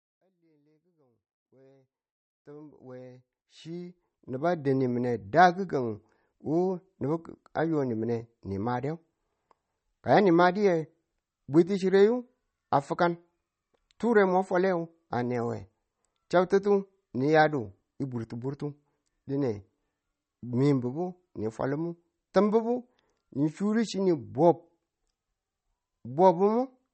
a lele gi̱gang we tin we chi nubu a dan nimine da gi̱gang wo nubu a yo nimine ni made, ka nimadi yinahge bwitichire nge a fukan, dure mwa fale a ne we, chabti̱tu niya du bwurtiburtu dine min bubu ni falmu timbi̱bu ni sudu ki̱nu bub, bubumu